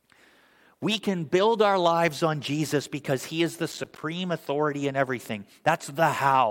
We can build our lives on Jesus because he is the supreme authority in everything. That's the how.